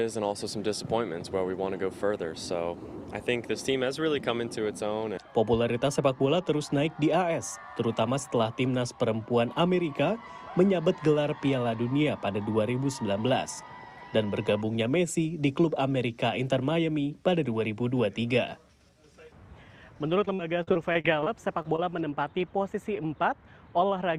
and also some disappointments where we want to go further. So I think this team has really come into its own. Popularitas sepak bola terus naik di AS, terutama setelah timnas perempuan Amerika menyabet gelar Piala Dunia pada 2019 dan bergabungnya Messi di klub Amerika Inter Miami pada 2023. Menurut lembaga survei Gallup, sepak bola menempati posisi 4 olahraga